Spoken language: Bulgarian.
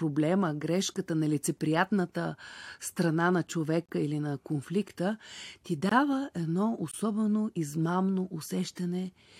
проблема, грешката, нелицеприятната страна на човека или на конфликта, ти дава едно особено измамно усещане,